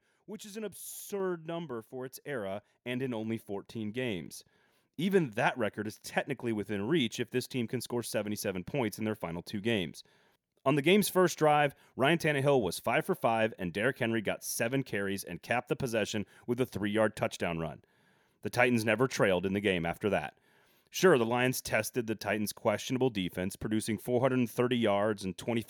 which is an absurd number for its era and in only 14 games. Even that record is technically within reach if this team can score 77 points in their final two games. On the game's first drive, Ryan Tannehill was 5 for 5, and Derrick Henry got 7 carries and capped the possession with a 3 yard touchdown run. The Titans never trailed in the game after that. Sure, the Lions tested the Titans' questionable defense, producing 430 yards and 25